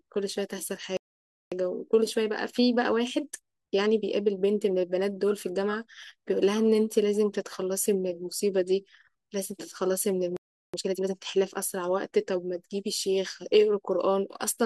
كل شوية تحصل حاجة وكل شوية بقى في بقى واحد يعني بيقابل بنت من البنات دول في الجامعة بيقول لها ان انت لازم تتخلصي من المصيبة دي لازم تتخلصي من المشكلة دي ولازم تحلها في أسرع وقت طب ما تجيبي شيخ اقري قرآن أصلا